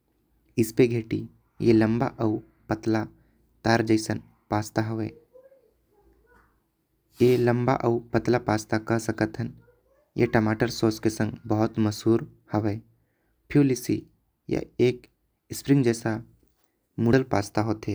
स्पगिटी ए लंबा आऊ। पतला तार जैसन पास्ता हैवे ए लंबा आऊ पतला पास्ता कह सकत। हन ए टमाटर सॉस के संग बहुत मशहूर है। फ्यूलिस यह एक स्प्रिंग जैसा मुरल पास्ता होते।